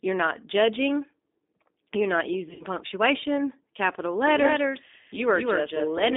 you're not judging, you're not using punctuation, capital letters. You are just letting